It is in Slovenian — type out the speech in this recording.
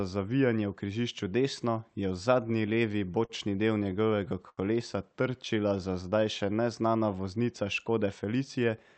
zavijanje v križišču desno, je v zadnji levi bočni del njegovega kolesa trčila za zdaj še neznana voznica škode felicie,